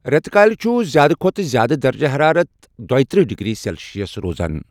رٮ۪تہٕ کالہِ چھُ زیٛادٕ کھۄتہٕ زیٛادٕ درجہ ہرارت دۄیہ ترٕٛہہ ڈگری سٮ۪لشٮ۪س روزان